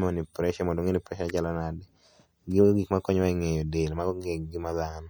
mama ni pressure mondo ong'e ni pressure ne chalo nade ,gin gik makonyo wa e ng'eyo del mago gin ngima dhano.